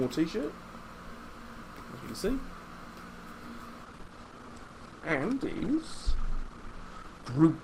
t-shirt. As you can see. And is Groot.